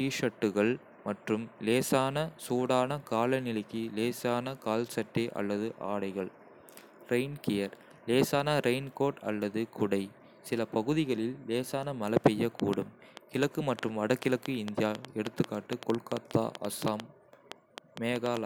டி-சர்ட்டுகள் மற்றும் லேசான, சூடான காலநிலைக்கு லேசான கால்சட்டை அல்லது ஆடைகள். ரெயின் கியர் லேசான ரெயின்கோட் அல்லது குடை, சில பகுதிகளில் லேசான மழை பெய்யக்கூடும். கிழக்கு மற்றும் வடகிழக்கு இந்தியா எ.கா., கொல்கத்தா, அசாம், மேகாலயா.